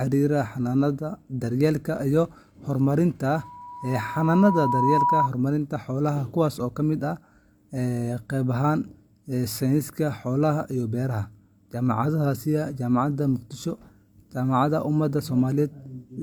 xiriira xanaanada, daryeelka, iyo horumarinta xoolaha, kuwaas oo ka mid ah qeybaha sayniska noolaha iyo beeraha. Jaamacadaha sida Jaamacadda Muqdisho, Jaamacadda Umadda Soomaaliyeed